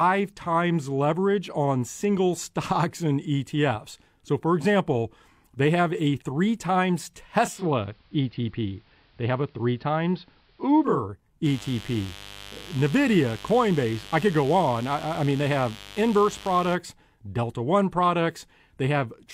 five times leverage on single stocks and ETFs. So, for example, they have a three times Tesla ETP, they have a three times Uber ETP. NVIDIA, Coinbase, I could go on. I, I mean, they have inverse products, Delta One products, they have